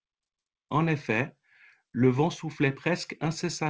En effet, le vent soufflait presque incessamment